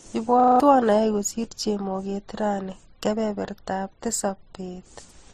Ibwatwa ayai kosir chemoget rani kebebertap tisap bet.